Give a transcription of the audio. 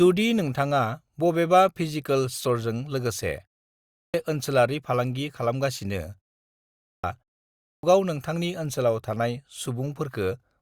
"""जुदि नोंथांआ बबेबा फिजिकल स्टोरजों लोगोसे ओनसोलारि फालांगि खालामगासिनो, फेसबुकआव नोंथांनि ओनसोलाव थानाय सुबुंफोरखो